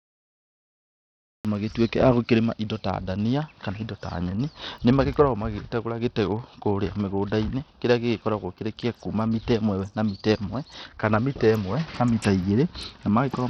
magĩtũĩke a gũkĩrĩma indo ta ndania, kana indo ta nyeni. Nĩ magĩkoragwo magĩgĩtegũra gĩtegũ kũrĩa mũgũnda-inĩ kĩrĩa gĩgĩkoragwo kĩrĩ kĩa kuuma mita ĩmwe na mita ĩmwe, kana mita ĩmwe na mita igĩrĩ. Na magĩkorwo